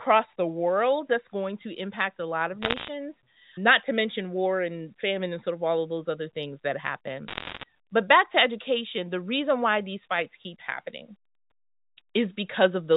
across the world, that's going to impact a lot of nations. Not to mention war and famine and sort of all of those other things that happen. But back to education, the reason why these fights keep happening is because of